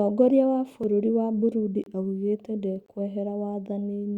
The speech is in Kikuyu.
Mũtongoria wa bũrũri wa Burudi augĩte ndekwehera wathani-nĩ